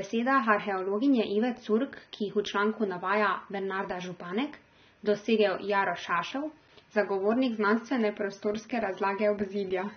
besedah arheologinje Ive Curk, ki jih v članku navaja Bernarda Županek, dosegel Jaro Šašel, zagovornik znanstvene prostorske razlage obzidja.